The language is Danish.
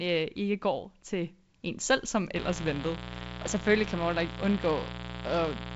øh, ikke går til en selv, som ellers ventede. Og selvfølgelig kan man jo ikke undgå øh, at